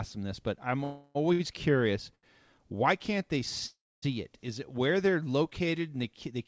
him this, but I'm always curious why can't they see it? Is it where they're located and they they